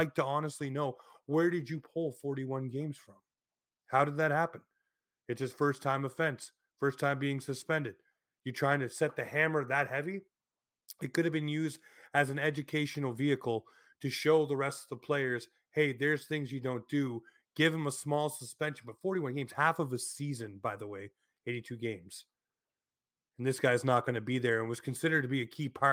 like to honestly know where did you pull 41 games from how did that happen it's his first time offense first time being suspended you trying to set the hammer that heavy it could have been used as an educational vehicle to show the rest of the players hey there's things you don't do give him a small suspension but 41 games half of a season by the way 82 games and this guy's not going to be there and was considered to be a key part